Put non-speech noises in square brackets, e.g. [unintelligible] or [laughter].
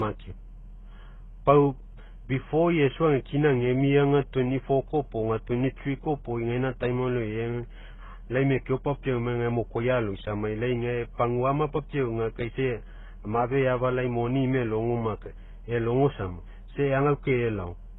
keoma. Pau [unintelligible] iesu ega kina amia ga [unintelligible] koa- iopega [unintelligible] koa- iopoi, egaina [unintelligible] aloiaiga, lai mekeo papiau mai, gae mokuai alosamai, lai gae paguama papiauga ma kai, sa mafe eafalai, moni ima elogo makai, elogo sama, isa eagau kae elao,